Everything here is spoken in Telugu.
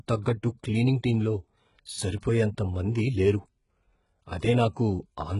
తగ్గట్టు క్లీనింగ్ టీంలో సరిపోయేంత మంది లేరు. అదే నాకు